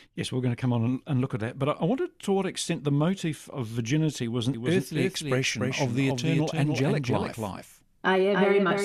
Yes, we're going to come on and look at that. But I wondered to what extent the motif of virginity was an earthly expression of the eternal angelic life. Uh, yeah, very much